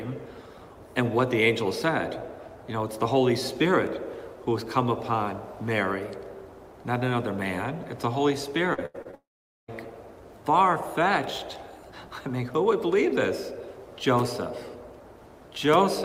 And what the angel said. You know, it's the Holy Spirit who has come upon Mary, not another man. It's the Holy Spirit. Like, far fetched I mean, who would believe this? Joseph. Joseph